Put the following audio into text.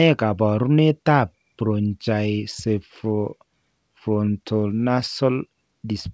Ne kaabarunetap Brachycephalofrontonasal